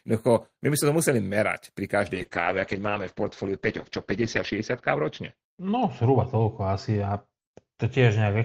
Jednoducho, my by sme to museli merať pri každej káve, a keď máme v portfóliu 5, čo 50-60 káv ročne. No, zhruba toľko asi. A to tiež nejak